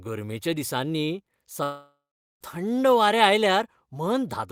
गर्मेच्या दिसांनी थंड वारें आयल्यार मन